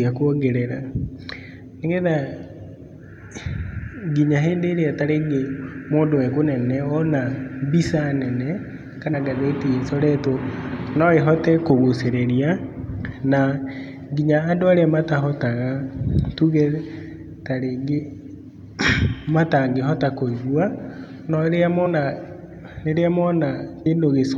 cia kuongerera. Nĩgetha, nginya hĩndĩ ĩrĩa ta rĩngĩ mũndũ e kũnene ona mbica nene kana ngathĩti ĩcoretwo no ĩhote kũgucĩrĩria. Na nginya andũ arĩa matahotaga, tuge ta rĩngĩ, matangĩhota kũigwa, rĩrĩa mona kĩndũ gĩcore